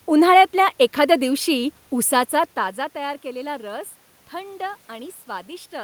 उन्हाळ्यातल्या एखाद्या दिवशी ऊसाचा ताजा तयार केलेला रस थंड आणि स्वादिष्ट